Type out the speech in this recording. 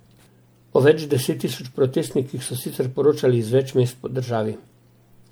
O več deset tisoč protestnikih so sicer poročali iz več mest po državi.